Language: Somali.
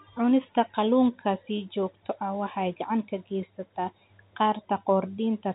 Cunista kalluunka si joogto ah waxay gacan ka geysan kartaa kordhinta